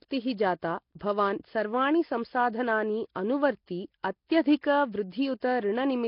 मुक्तिः जाता, भवान् सर्वाणि संसाधनानि अनुवर्ति अत्यधिकवृद्धियुत ऋणनिमित्तम्